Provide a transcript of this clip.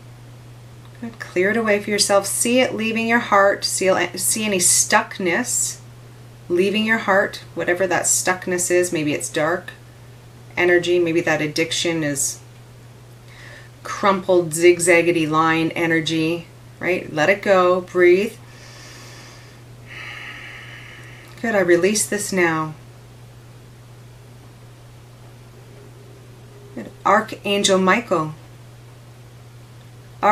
Good. Clear it away for yourself. See it leaving your heart. See, see any stuckness leaving your heart, whatever that stuckness is. Maybe it's dark energy. Maybe that addiction is crumpled zigzaggedy line energy, right? Let it go, breathe. Good, I release this now. Good. Archangel Michael.